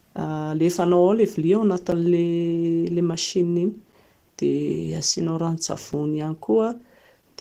alefanao ao ilay vilia ao anatin'ilay machine iny, dia asianao ranon-tsavony ihany koa